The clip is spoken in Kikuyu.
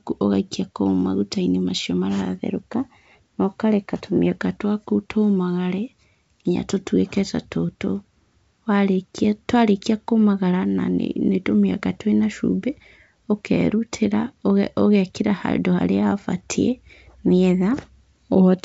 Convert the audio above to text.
ũgaikia kũu maguta-inĩ macio maratherũk,a na ũkareka tũmĩanga twaku tũmagare kinya tũtuĩke ta tũtũ. Warĩkia twarĩkia kũmagara na nĩ tũmĩanga twĩna cumbĩ, ũkerutĩra ũgekĩra handũ harĩa habatiĩ nĩgetha ũhote